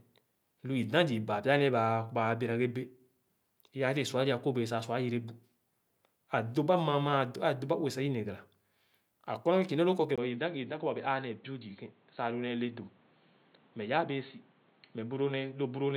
Lõ i dà zii baa pya nẽẽ é baa kɔ baa bẽ na ghe bẽ, i-aa si wẽẽ sua ali akobẽẽ sah ãã sua ayẹre bu. Ãdõbà mãã mãã ãdõbà ue sah i neh ajara. Ãkɔ na ghe nu ã kii lõõ kɔ lo i wẽẽ dã kɔ ba bẽẽ ãã nẽẽ bui zii kẽ sah lõ nẽẽ ledum, me i-aa bẽẽ si meh bu lõnẽẽ, lo bu lõ